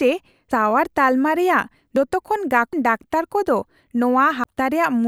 ᱡᱮ ᱥᱟᱣᱟᱨ ᱛᱟᱞᱢᱟ ᱨᱮᱭᱟᱜ ᱡᱚᱛᱚ ᱠᱷᱚᱱ ᱜᱟᱹᱠᱷᱩᱲᱟᱱ ᱰᱟᱠᱛᱟᱨ ᱠᱚᱫᱚ ᱱᱚᱶᱟ ᱦᱟᱯᱛᱟ ᱨᱮᱭᱟᱜ